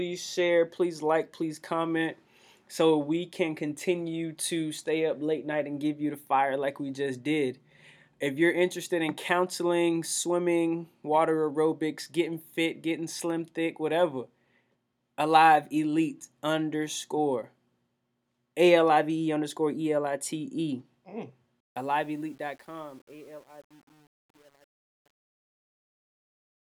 Please share, please like, please comment so we can continue to stay up late night and give you the fire like we just did. If you're interested in counseling, swimming, water aerobics, getting fit, getting slim thick, whatever, alive elite underscore A L I V E underscore E L I T E. Mm. AliveElite.com, A L I V E E L I T E dot C O M.